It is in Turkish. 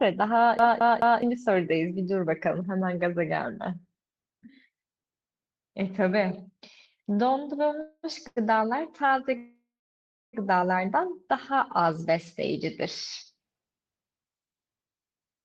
daha üçüncü sorudayız. Bir dur bakalım hemen gaza gelme. E tabii. Dondurulmuş gıdalar taze gıdalardan daha az besleyicidir.